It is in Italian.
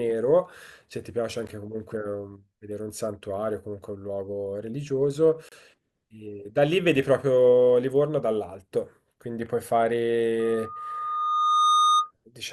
Montenero, se ti piace anche comunque um, vedere un santuario, comunque un luogo religioso, E da lì vedi proprio Livorno dall'alto, quindi puoi fare, eh, diciamo,